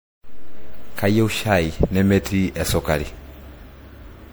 kayieu shai nemetii sukari